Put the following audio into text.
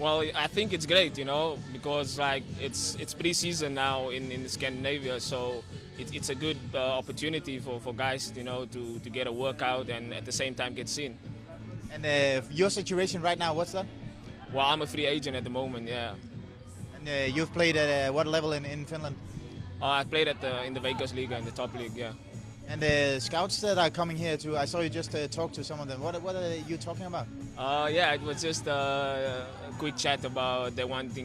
Well, I think it's great, you know, because like it's it's pre-season now in, in Scandinavia, so it, it's a good uh, opportunity for, for guys, you know, to, to get a workout and at the same time get seen. And uh, your situation right now, what's that? Well, I'm a free agent at the moment, yeah. And you've played at what level in, in Finland? Oh, I played at the in the Veikkausliiga in the top league. Yeah. And the scouts that are coming here too, I saw you just uh, to some of them. What, what are you talking about? Uh, yeah, it was just uh, a quick chat about they wanting